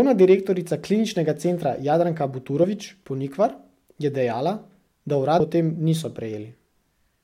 direktorica kliničnega centra Jadranka Buturović Ponikvar je dejala, da uradnega o tem niso prejeli.